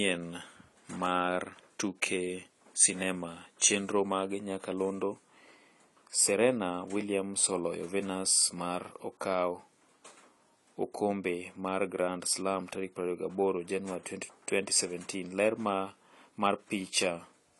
manyien mar tuke sinema chenro mag nyakalondo: Serena Williams oloyo Venus ma okaw okombe mar Grand Slam tarik 28 Januari 2017. Ler mar picha,